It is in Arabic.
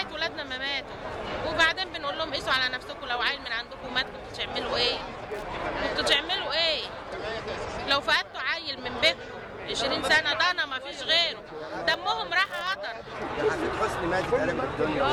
ولادنا ما ماتوا وبعدين بنقول لهم قيسوا على نفسكم لو عيل من عندكم مات كنتوا تعملوا ايه؟ كنتوا تعملوا ايه؟ لو فقدتوا عيل من بيتكم 20 سنه ده انا ما فيش غيره دمهم راح هدر حسني الدنيا